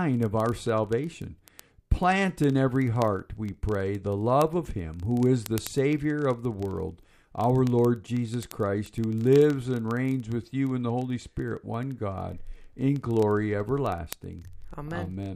of our salvation. Plant in every heart, we pray, the love of Him who is the Savior of the world, our Lord Jesus Christ, who lives and reigns with you in the Holy Spirit, one God, in glory everlasting. Amen. Amen.